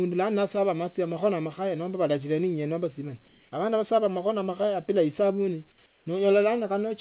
lano nasava amatsi makhono amakhaya nomba valachile nende inyeni nomba etsimena avana nivasava amakhono makhaya bila isavuni. nonyola lano nochenda